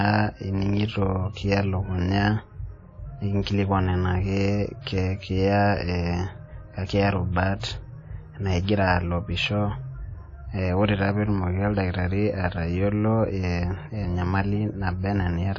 enaa ining'ito kiaya elukunya, nikinkilikwan enaa kekiya, ekiya rubat, enaa gira alopisho, ore taa petimoki oldakitari atayiolo enyamali naba enaa eniata